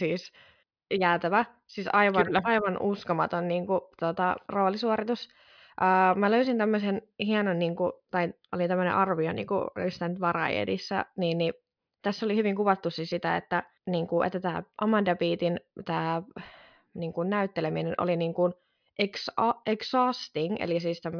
siis jäätävä. Siis aivan, Kyllä. aivan uskomaton niin kuin, tota, roolisuoritus. Uh, mä löysin tämmöisen hienon, niin kuin, tai oli tämmöinen arvio niin kuin Rystänyt niin, niin tässä oli hyvin kuvattu siis sitä, että, niin kuin, että tämä Amanda Beatin tämä niin kuin, näytteleminen oli niin kuin, exhausting, eli siis tämmöistä,